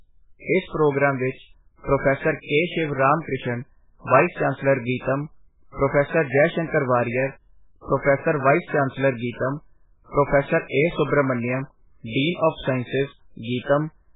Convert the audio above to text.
ਇਸ ਪ੍ਰੋਗਰਾਮ ਵਿੱਚ prof. K. Shiv Ram Krishna, vice chancellor, GITAM, prof Jaishankar Variyar, pro vice chancellor, GITAM, prof A. Subrahmanyam, dean of sciences, GITAM